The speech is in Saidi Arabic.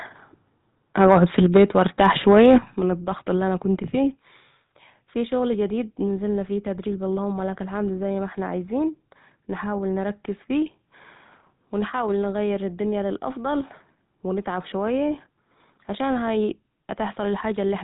هقعد في البيت و ارتاح شويه من الضغط الي أنا كنت فيه ...في شغل جديد نزلنا فيه تدريب اللهم لك الحمد زي م احنا عايزين... نحاول نركز فيه و نحاول نغير الدنيا للأفضل ونتعب شوية علشان هتحصل الحاجة الي